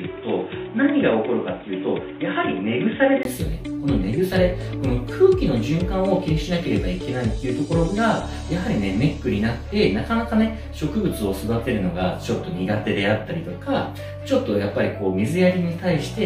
ると、何が起こるかっていうと、やはり根腐れですよね。この根腐れ、この空気の循環を気にしなければいけないっていうところが、やはりね、ネックになって、なかなかね、植物を育てるのがちょっと苦手であったりとか、ちょっとやっぱりこう、水やりに対して